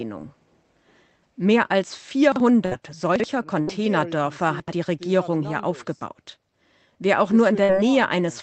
Erwähnung. Mehr als 400 solcher Containerdörfer hat die Regierung hier aufgebaut. Wer auch nur in der Nähe eines